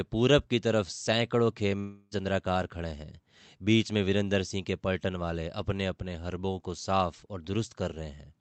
पूरब की तरफ सैकड़ों खेमे अर्धचंद्राकार खड़े हैं बीच में वीरेंद्र सिंह के पलटन वाले अपने अपने हरबों को साफ और दुरुस्त कर रहे हैं